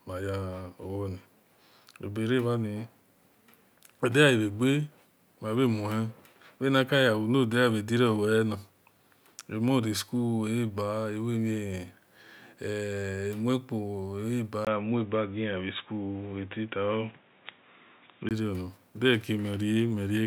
lueo ni eberebhai edeghai gbe mabhe mu-hen bhe naka ya lu node abhe dirio lue ehena emo ri-school ele ba emue kpo amue bu gian bhi school mel tita irio nor de ekimerie mel